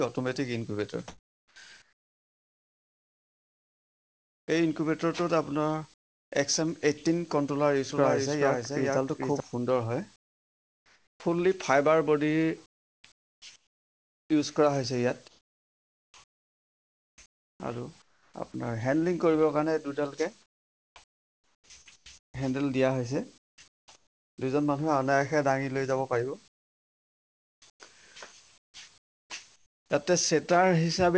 automatic incubator এই ইনকুবেটৰটোত আপোনাৰ X M eighteen controller use কৰা হৈছে ইয়াৰ ৰিজাল্টটো খুব সুন্দৰ হয় ফুল্লি ফাইবাৰ বডি ইউজ কৰা হৈছে ইয়াত আৰু আপোনাৰ হেণ্ডলিং কৰিবৰ কাৰণে দুডালকৈ হেণ্ডেল দিয়া হৈছে দুজন মানুহে অনায়াসে দাঙি লৈ যাব পাৰিব ইয়াতে ছেটাৰ হিচাপে